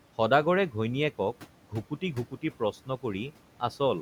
সদাগৰে ঘৈণীয়েকক ঘুকুটি ঘুকুটি প্ৰশ্ন কৰি আচল